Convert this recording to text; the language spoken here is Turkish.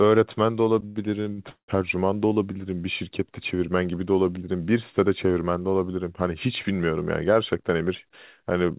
öğretmen de olabilirim, tercüman da olabilirim, bir şirkette çevirmen gibi de olabilirim, bir sitede çevirmen de olabilirim. Hani hiç bilmiyorum yani gerçekten Emir. Hani